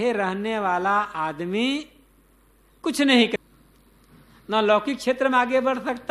रहने वाला आदमी कुछ नहीं कर ना लौकिक क्षेत्र में आगे बढ़ सकता